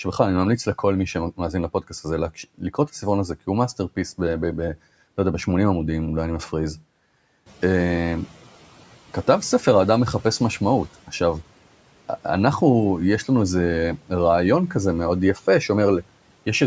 שבכלל אני ממליץ לכל מי שמאזין לפודקאסט הזה, לקרוא את הספרון הזה, כי הוא מאסטרפיס ב- ב- ב- לא יודע, ב-80 עמודים, אולי אני מפריז, אה, כתב ספר האדם מחפש משמעות. עכשיו, אנחנו, יש לנו איזה רעיון כזה מאוד יפה, שאומר, יש